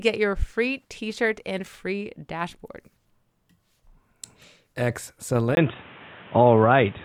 get your free t-shirt and free dashboard. Excellent. All right,